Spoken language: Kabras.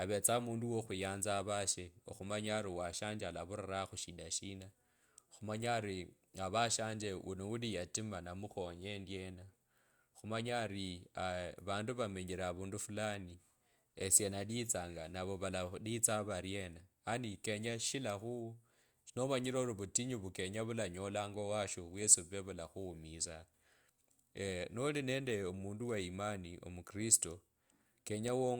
Avetsanga omundu wokhuyanza avashe okhumanya ari owashanje wuno wuli yatimana mukhonya endiena. Khumanya ari avandu vamenyire avundu fulani esie nalitsanga navo valalitsanga variena yani kenya shilakhuu nomanyile oli vutinyu vukenya vuli ni vulanyolanga owasho wesi ivuve vulakhuumizanga. oli nende omundu wa imani omukristo kenye